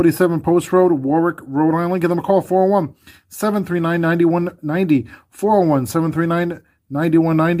Post Road, Warwick, Rhode Island. Give them a call, 401 739 9190. 401 739 9190.